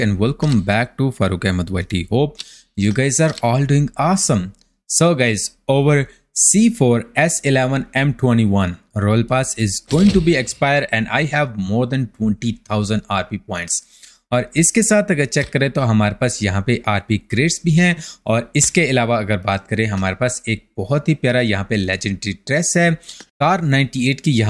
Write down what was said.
and welcome back to Farooq Ahmed YT. Hope you guys are all doing awesome. So, guys, over C4 S11 M21 roll pass is going to be expired, and I have more than 20,000 RP points. और इसके साथ अगर check करें तो हमारे पास यहाँ पे आरपी क्रेट्स भी हैं और इसके अलावा अगर बात करें हमारे पास एक बहुत ही प्यारा यहाँ पे लेजेंडरी ड्रेस है कार 98 की यहाँ